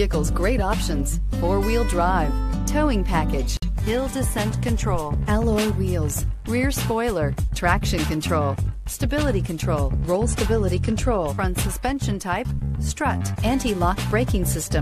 vehicle's great options. Four-wheel drive, towing package, hill descent control, alloy wheels, rear spoiler, traction control, stability control, roll stability control, front suspension type, strut, anti-lock braking system.